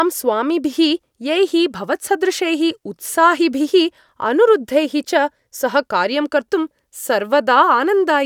स्वामीभिः यैः भवत्सदृशैः उत्साहिभिः अनुरुद्धैः च सह कार्यं कर्तुं सर्वदा आनन्दाय।